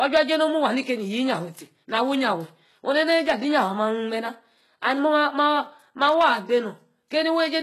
Waah aj́i-aj́íe nomu. waa hanī kenī keni yei-īgbafe tīe. na awi. iyafe. oh nena awi ejie adi igbafe. ameme. ma waa. ade-nom. kaney wey jie